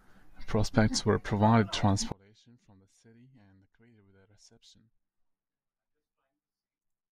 Prospects were provided transportation from the city and greeted with a reception.